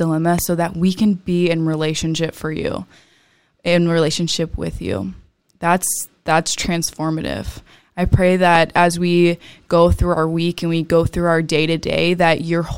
dilemma so that we can be in relationship for you in relationship with you that's that's transformative I pray that as we go through our week and we go through our day to day, that your